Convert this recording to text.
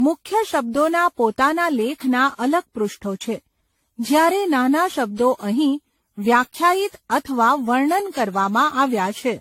મુખ્ય શબ્દોના પોતાના લેખના અલગ પૃષ્ઠો છે, જ્યારે નાના શબ્દો અહીં વ્યાખ્યાયિત અથવા વર્ણન કરવામાં આવ્યા છે.